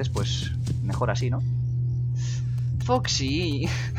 pues mejor así, ¿no? Foxy.